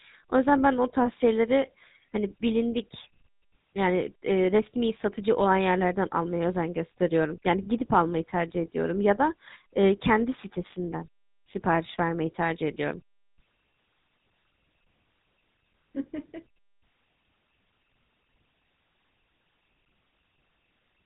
O yüzden ben o tarz şeyleri hani bilindik yani e, resmi satıcı olan yerlerden almaya özen gösteriyorum. Yani gidip almayı tercih ediyorum ya da e, kendi sitesinden sipariş vermeyi tercih ediyorum.